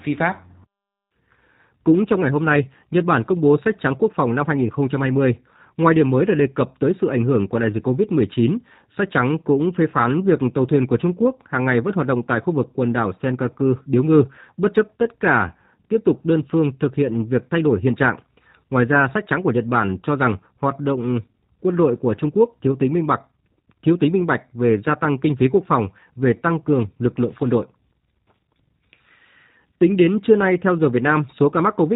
phi pháp. Cũng trong ngày hôm nay, Nhật Bản công bố sách trắng quốc phòng năm 2020. Ngoài điểm mới là đề cập tới sự ảnh hưởng của đại dịch COVID-19, sách trắng cũng phê phán việc tàu thuyền của Trung Quốc hàng ngày vẫn hoạt động tại khu vực quần đảo Senkaku, Điếu Ngư, bất chấp tất cả tiếp tục đơn phương thực hiện việc thay đổi hiện trạng. Ngoài ra, sách trắng của Nhật Bản cho rằng hoạt động quân đội của Trung Quốc thiếu tính minh bạch, thiếu tính minh bạch về gia tăng kinh phí quốc phòng, về tăng cường lực lượng quân đội. Tính đến trưa nay theo giờ Việt Nam, số ca mắc